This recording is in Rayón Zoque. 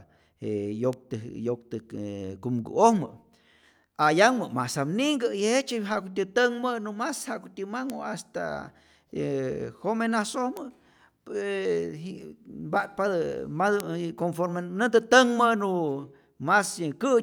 je yoktäk yoktäk ee kumku'ojmä, a'yanhmä masam ninnhkä y jejtzye ja'kutyä tänhmä'nu mas ja'kutyä manhu hasta e jomenasojmä, ee ji mpa'tpatä mal conforme näntä tänhmä'nu mas kä'tya'p,